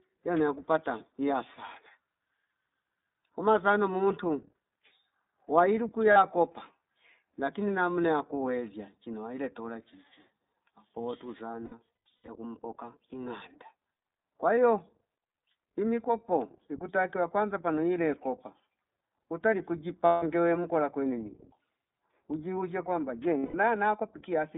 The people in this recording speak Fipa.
yano yakupata iya sana umazana muntu wailuku yakopa lakini namna yakuwezia chino waile tola chichie apowa tuzana yakumpoka inganda kwa hio imi kopo ikutakiwa ya kwanza pano ile popa utali kuji pangewe mukola kweningo uji uje kwamba je ngana na kwapikia asi